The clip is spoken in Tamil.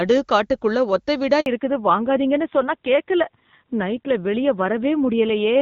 நடுக்காட்டுக்குள்ள ஒத்த வீடா இருக்குது வாங்காதீங்கன்னு சொன்னா கேக்கல, நைட்ல வெளிய வரவே முடியலயே.